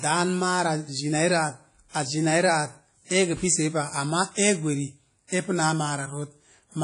daan maara zinairə zinairə at eegə pisee pa ama ee gweri epú náá mara root